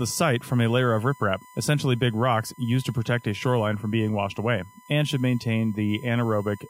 the site from a layer of riprap, essentially big rocks used to protect a shoreline from being washed away, and should maintain the anaerobic